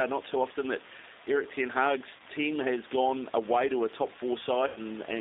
not too often that Erik Ten Hag's team has gone away to a top four side and, and,